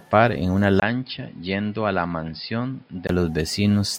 en una lancha yendo a la mansión de los vecinos